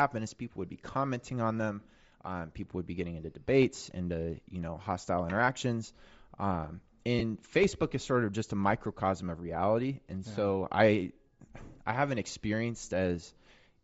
happen is people would be commenting on them. Um, people would be getting into debates, into, you know, hostile interactions. Um, and Facebook is sort of just a microcosm of reality. And yeah. so I, I haven't experienced as